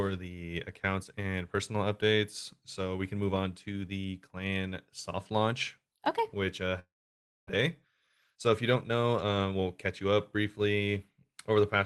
for the accounts and personal updates. So we can move on to the clan soft launch, okay, which uh, today. So if you don't know, um, we'll catch you up briefly. Over the past